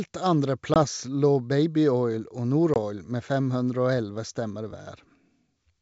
andreplass lå "Babyoil" og "Noroil" med 511 stemmer hver.